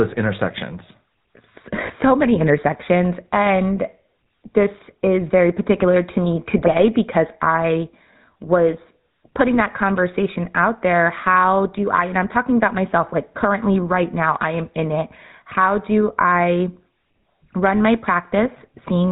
this intersections. So many intersections. And this is very particular to me today because I was putting that conversation out there, how do I, and I'm talking about myself, like currently right now, I am in it. How do I run my practice, seeing